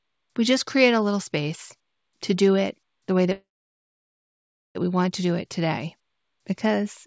We just create a little space to do it the way that we want to do it today because